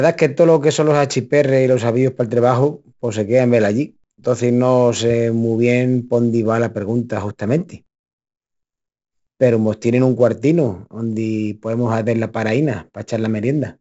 es que tolo que son los achiperris i los avíus pal trebaju pos se quean velallí antocis no sé mu bien póndi va la pergunta justamenti. Peru mos tienin un quartinu ondi poemus hazel la paraína pa echal la merienda.